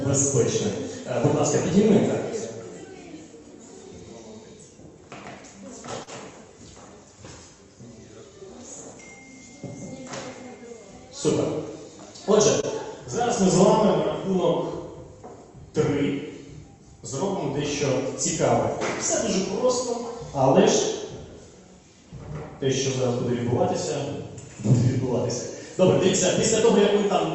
безпечним. Е, будь ласка, підіймите. другому дещо цікаве. Все дуже просто, але ж те, що зараз буде відбуватися, буде відбуватися. Добре, дивіться, після того, як ми там